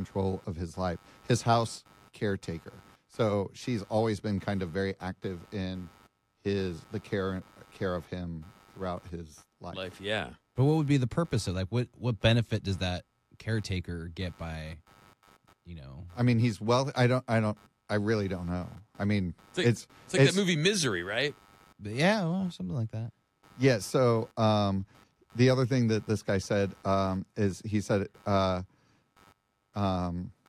control of his life. His house caretaker. So she's always been kind of very active in his the care care of him throughout his life. Life, yeah. But what would be the purpose of like what what benefit does that caretaker get by you know? I mean, he's well I don't I don't I really don't know. I mean, it's like, it's, it's like it's, that movie Misery, right? Yeah, well, something like that. Yeah. So um, the other thing that this guy said um, is he said, uh, um,